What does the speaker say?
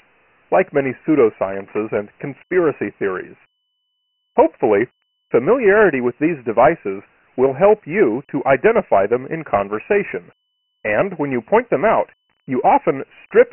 like many pseudosciences and conspiracy theories. Hopefully, familiarity with these devices will help you to identify them in conversation, and when you point them out, you often strip